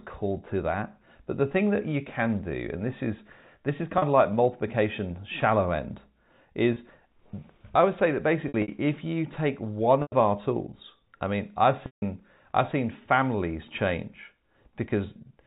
called to that. But the thing that you can do, and this is this is kind of like multiplication shallow end, is I would say that basically, if you take one of our tools, I mean, I've seen I've seen families change because